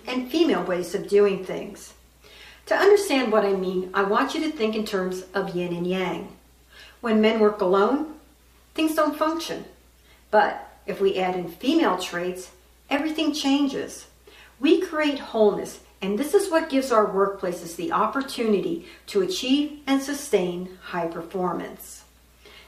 and female ways of doing things. To understand what I mean, I want you to think in terms of yin and yang. When men work alone, things don't function. But if we add in female traits, everything changes. We create wholeness, and this is what gives our workplaces the opportunity to achieve and sustain high performance.